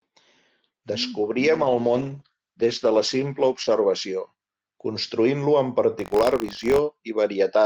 Descobríem el món des de la simple observació, construint-lo amb particular visió i varietat